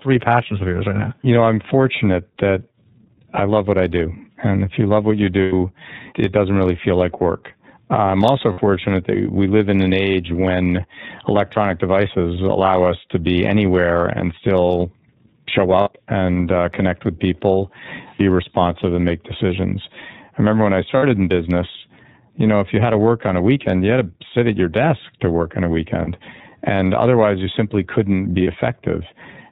three passions of yours right now. You know, I'm fortunate that I love what I do. And if you love what you do, it doesn't really feel like work. I'm also fortunate that we live in an age when electronic devices allow us to be anywhere and still show up and uh, connect with people be responsive and make decisions. I remember when I started in business, you know, if you had to work on a weekend, you had to sit at your desk to work on a weekend. And otherwise, you simply couldn't be effective.